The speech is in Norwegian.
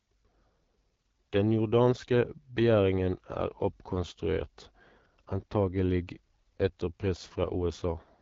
Den jordanske begjæringen er oppkonstruert, antagelig etter press fra USA.